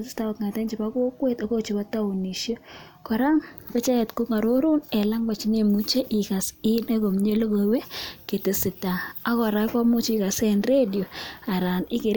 netesetai kong'eten chebo kokwet ak chebo taonisiek, kora koicheket koarorun en language neimue igas kotesetai ak kora komuche igasen redio anan igeren